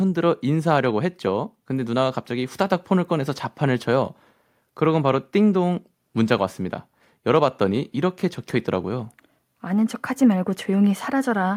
흔들어 인사하려고 했죠. 근데 누나가 갑자기 후다닥 폰을 꺼내서 자판을 쳐요. 그러곤 바로 띵동 문자가 왔습니다. 열어봤더니 이렇게 적혀 있더라고요. 아는 척 하지 말고 조용히 사라져라.